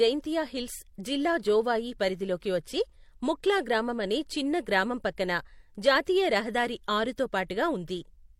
Jaintia hills జిల్లా జోవాయి పరిధిలోకి వచ్చే ముఖ్లా గ్రామం అనే చిన్న గ్రామం పక్కన జాతీయ రహదారి ఆరుతో పాటుగా ఉంది.